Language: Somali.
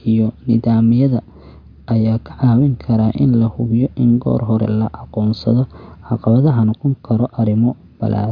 iyo nidaamyada ayaa kaa caawin kara in la hubiyo in goor hore la aqoonsado caqabadaha noqon kara arrimo ballaadhan.